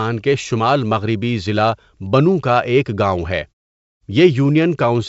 کے شمال مغربی ضلع بنوں کا ایک گاؤں ہے یہ یونین کونسل